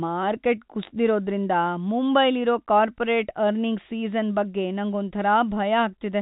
Market ಕುಸ್ದಿರೋದ್ರಿಂದ ಮುಂಬರ್ಲಿರೋ corporate earnings season ಬಗ್ಗೆ ನಂಗ್ ಒಂಥರ ಭಯ ಆಗ್ತಿದೆ.